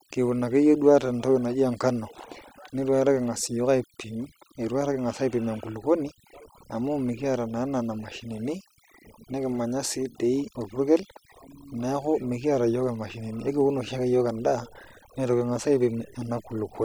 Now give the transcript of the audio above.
kiun akeyie duo ata entoki naai engano nitu aikata king'as iyiook aipim itu aikata king'as aipim enkulukuoni amu mikiata naa nena mashinini nikimanya sii dei orpurkel neeku mikiata iyiok imashinini aikiun oshi ake iyiook endaa itu king'as aipim ena kulukuoni.